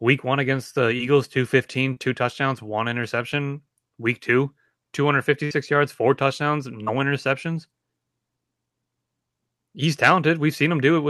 Week one against the Eagles, 215, two touchdowns, one interception. Week two, 256 yards, four touchdowns, no interceptions. He's talented. We've seen him do it with